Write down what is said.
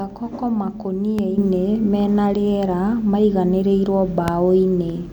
koko nakũniani me nariera, maiganĩrĩirwo mbaoinĩ.